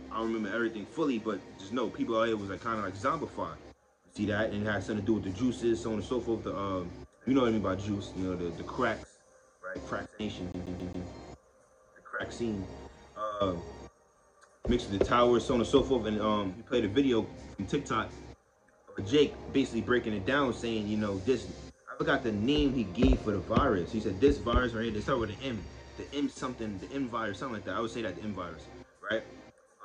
I remember everything fully, but just know people out here was like kind of like zombified. See that? And it had something to do with the juices, so on and so forth, the um, you know what I mean by juice, you know, the, the cracks, right? Crack nation, the crack scene. Uh, mixed the towers, so on and so forth. And um, he played a video from TikTok of Jake basically breaking it down, saying, you know, this, I forgot the name he gave for the virus. He said, this virus right here, they start with an M, the M something, the M virus, something like that. I would say that the M virus, right?